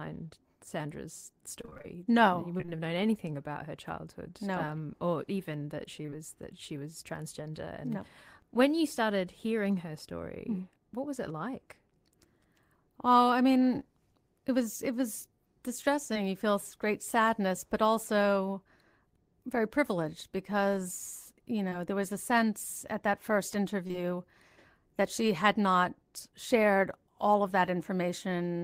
behind Sandra's story. No, you wouldn't have known anything about her childhood. No, um, or even that she was that she was transgender. And no. when you started hearing her story, mm. what was it like? Oh, I mean, it was it was distressing. You feel great sadness, but also very privileged because you know there was a sense at that first interview that she had not shared all of that information